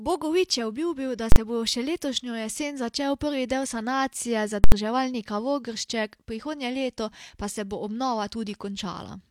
Bogovič je obljubil, da se bo še letošnjo jesen začel prvi del sanacije zadrževalnika Vogršček, prihodnje leto pa se bo obnova tudi končala.